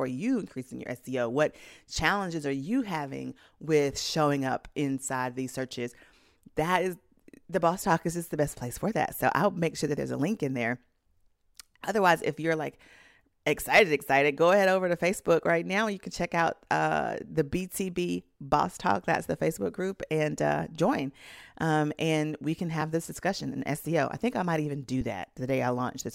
are you increasing your SEO? What challenges are you having with showing up inside these searches? That is the Boss Talk is just the best place for that. So I'll make sure that there's a link in there. Otherwise, if you're like excited, excited, go ahead over to Facebook right now. You can check out uh, the BTB Boss Talk. That's the Facebook group and uh, join. Um, and we can have this discussion in SEO. I think I might even do that the day I launch this